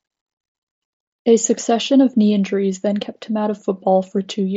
A succession of knee injuries then kept him out of football for two